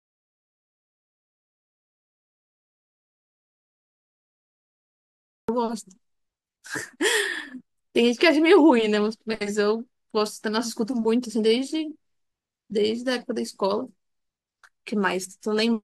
eu gosto. Tem gente que acha meio ruim, né? Mas mas eu gosto. Nossa, escuto muito, assim, desde, desde a época da escola. que mais? Se eu lembrar